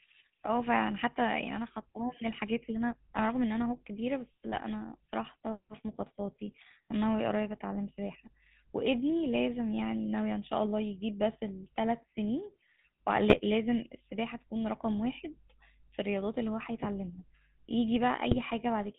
اه فعلا حتى يعني انا حطاها من الحاجات اللي انا انا رغم ان انا اهو كبيره بس لا انا بصراحه حطاها في مخططاتي انا ناويه قريب اتعلم سباحه وابني لازم يعني ناويه ان شاء الله يجيب بس الثلاث سنين ولازم السباحه تكون رقم واحد في الرياضات اللي هو هيتعلمها يجي بقى اي حاجه بعد